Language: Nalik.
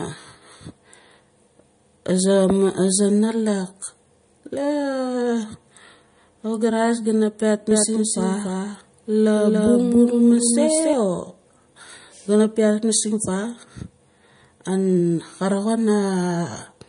aza aza nalak la kawit ga reas gana piaat masing faah labung uru mase oh gana piaat masing faa ka roxin